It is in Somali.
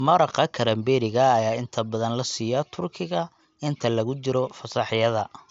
Maraqa karamberriga ayaa inta badan la siiyaa turkiga inta lagu jiro fasaxyada.